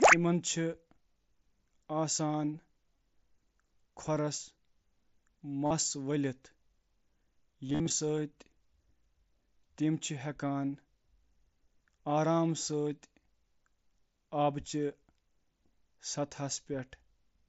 چھپکلی تہٕ ممکنہ طورس پیٹھ